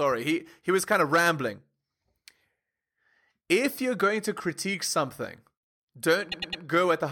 Sorry, he, he was kind of rambling. If you're going to critique something, don't go at the